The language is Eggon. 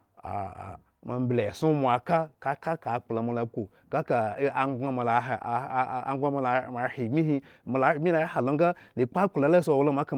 ah ahmoambbhi eson moaka ka ka eka akpla moalakpo ŋga ka amgban la ahre aa amgban moala ahre bmi hi moala bmi la hre lo gna la kpo akpla la si owlama ka